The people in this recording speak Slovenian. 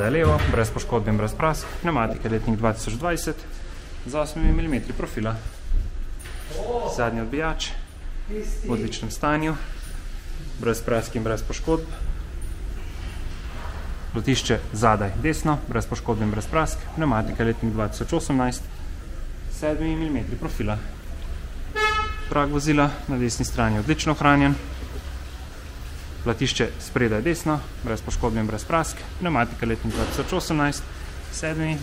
levo, brez poškodb in brez prask, pneumatike letnik 2020, z 8 mm profila. Zadnji odbijač, v odličnem stanju, brez prask in brez poškodb lotišče zadaj desno, brez poškodb in brez prask, pneumatika letnik 2018, 7 mm profila. Prag vozila na desni strani odlično ohranjen, platišče spredaj desno, brez poškodb in brez prask, pneumatika letnik 2018, 7